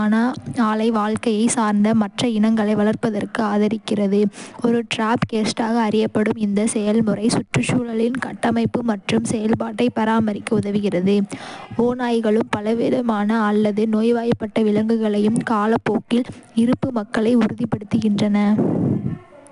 ஆலை வாழ்க்கையை சார்ந்து மற்ற இனங்களை வளர்ப்பதற்கும் ஆதரிக்கிறது. ஒரு டிராபிக் கேஸ்க்டாக அறியப்படும் இந்த செயல்முறை, சுற்றுச்சூழலின் கட்டமைப்பு மற்றும் செயல்பாட்டை பராமரிக்க உதவுகிறது. ஓநாய்களும் பலவீனமான அல்லது நோய்வாய்ப்பட்ட விலங்குகளையும், காலப்போக்கில் இரும்பு மக்களை உறுதிப்படுத்துகின்றன.